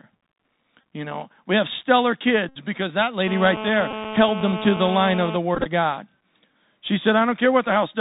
You know, we have stellar kids because that lady right there held them to the line of the Word of God. She said, I don't care what the house